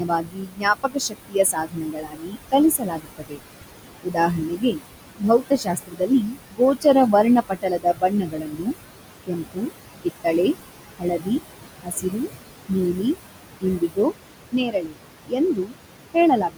ಸಾಮಾನ್ಯವಾಗಿ ಜ್ಞಾಪಕಶಕ್ತಿಯ ಸಾಧನಗಳಾಗಿ ಕಲಿಸಲಾಗುತ್ತದೆ, ಉದಾಹರಣೆಗೆ ಭೌತಶಾಸ್ತ್ರದಲ್ಲಿ ಗೋಚರ ವರ್ಣಪಟಲದ ಬಣ್ಣಗಳನ್ನು ("ಕೆಂಪು-ಕಿತ್ತಳೆ-ಹಳದಿ-ಹಸಿರು-ನೀಲಿ-ಇಂಡಿಗೊ-ನೇರಳೆ") ಎಂದು ಹೇಳಲಾಗುತ್ತದೆ.